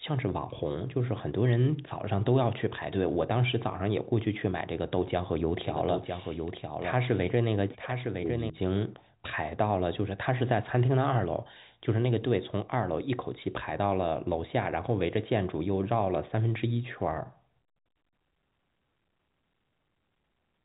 像是网红，就是很多人早上都要去排队。我当时早上也过去去买这个豆浆和油条了，他是围着那个建筑已经排到了，就是他是在餐厅的二楼，就是那个队从二楼一口气排到了楼下，然后围着建筑又绕了三分之一圈儿。